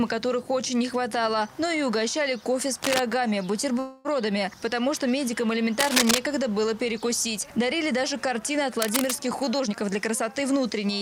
которых очень не хватало, но и угощали кофе с пирогами, бутербродами, потому что медикам элементарно некогда было перекусить. Дарили даже картины от владимирских художников для красоты внутренней